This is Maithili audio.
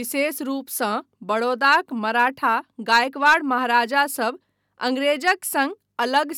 विशेष रूपसँ बड़ौदाक मराठा गायकवाड़ महाराजा सभ अंग्रेजक सङ्ग अलगसँ